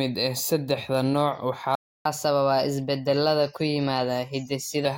mid ah saddexda nooc waxaa sababa isbeddellada ku yimaadda hidde-sidaha